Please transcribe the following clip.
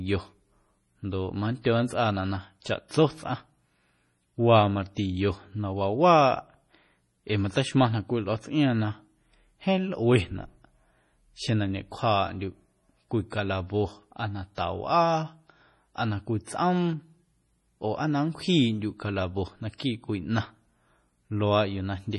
ndoꞌ mandyo nntsꞌaanaꞌ chaꞌtso tsꞌaⁿ waa martillo na wawaaꞌ ee matseixmaⁿnaꞌ cwii lꞌo̱tsꞌiaaⁿ na jeeⁿ lꞌuenaꞌ xjeⁿ na ñecwjaaꞌndyuꞌ cwii calawo̱ aa na tawꞌaa aa na cwii tsꞌoom oo aa na nncwjiiꞌndyuꞌ calawo̱ naquiiꞌ cwii ꞌnaⁿ luaaꞌ yuu na